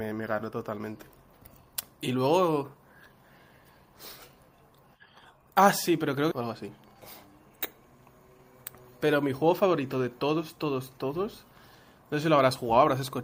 me, me ganó totalmente. Y luego. Ah, sí, pero creo que o algo así. Pero mi juego favorito de todos, todos, todos. No sé si lo habrás jugado, habrás